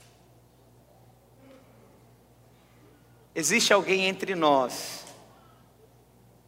Existe alguém entre nós